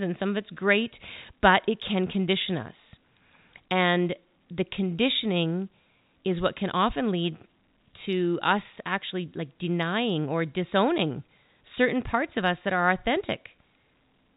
and some of it's great, but it can condition us. And the conditioning is what can often lead to us actually like denying or disowning certain parts of us that are authentic.